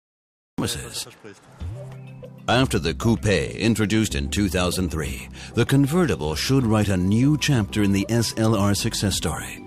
promises. After the coupe introduced in 2003, the convertible should write a new chapter in the SLR success story